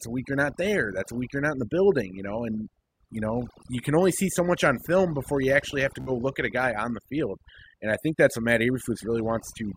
a week you're not there. That's a week you're not in the building, you know. And you know, you can only see so much on film before you actually have to go look at a guy on the field. And I think that's what Matt Eberflus really wants to